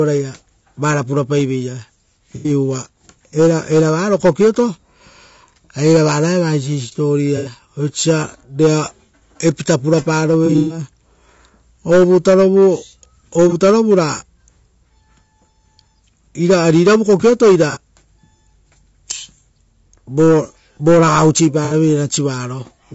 sovaraia vara purapaiveira. Iu uva era varo kokioto ari era varoa eva eisi siposipoa oisio osa epita puraparoveira ovutarovu ra iravu kokioto ira voraga usiparoveira rasiuaro,